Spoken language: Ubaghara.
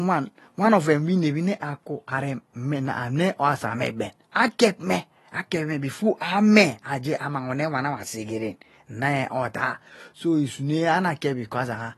wan, wan ove gbe inevi nne akwu arem mmena nne asaa mme egben akep mme akevi mme before amee aghge annanang omo ewanawe asegeren nne odaa so isunena akep iko asagha